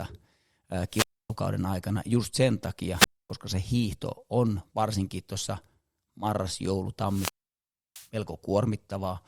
kilpailukauden aikana just sen takia, koska se hiihto on varsinkin tuossa marras, joulu, melko kuormittavaa,